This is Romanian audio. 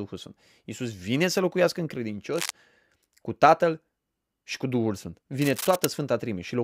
Duhul Sfânt. Isus vine să locuiască în credincios cu Tatăl și cu Duhul Sfânt. Vine toată Sfânta Trime și